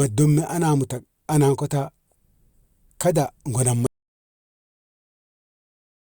mad danno ana muta anan ko ta kada goran